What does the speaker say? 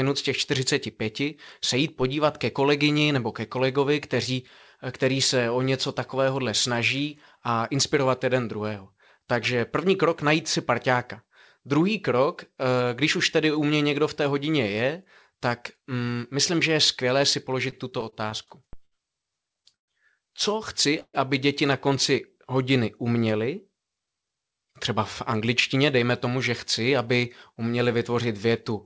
minut z těch 45 se jít podívat ke kolegyni nebo ke kolegovi, kteří, který se o něco takovéhohle snaží a inspirovat jeden druhého. Takže první krok najít si parťáka. Druhý krok, eh, když už tedy u mě někdo v té hodině je, tak mm, myslím, že je skvělé si položit tuto otázku. Co chci, aby děti na konci hodiny uměly? Třeba v angličtině, dejme tomu, že chci, aby uměli vytvořit větu